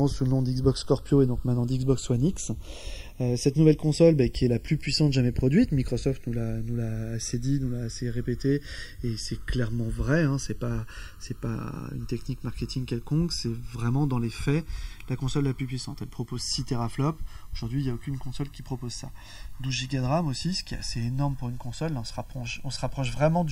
sous le nom d'Xbox Scorpio et donc maintenant d'Xbox One X. Euh, cette nouvelle console, bah, qui est la plus puissante jamais produite, Microsoft nous l'a, nous l'a assez dit, nous l'a assez répété, et c'est clairement vrai. Hein, c'est pas, c'est pas une technique marketing quelconque, c'est vraiment dans les faits la console la plus puissante. Elle propose 6 teraflops. Aujourd'hui, il n'y a aucune console qui propose ça. 12 Go de RAM aussi, ce qui est assez énorme pour une console. on se rapproche, on se rapproche vraiment du